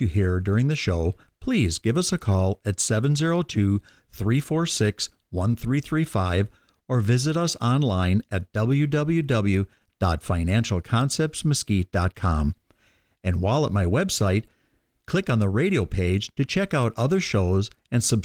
you hear during the show, please give us a call at 702 346 1335 or visit us online at www.financialconceptsmesquite.com. And while at my website, click on the radio page to check out other shows and